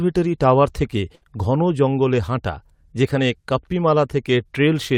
tower থেকে ঘন জঙ্গলে হাঁটা যেখানে কাপ্পিমালা থেকে ট্রেইল শেষ